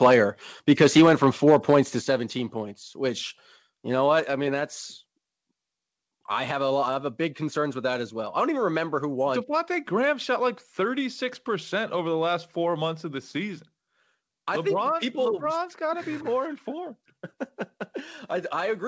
player because he went from four points to seventeen points. Which, you know what? I mean, that's I have a lot, I have a big concerns with that as well. I don't even remember who won. Devonte Graham shot like thirty six percent over the last four months of the season. I LeBron, think people LeBron's got to be more informed. I, I,